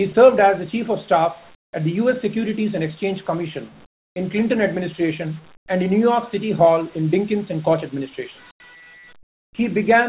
He served as the chief of staff at the US Securities and Exchange Commission in Clinton administration and in New York City Hall in Dinkins and Koch administrations. He began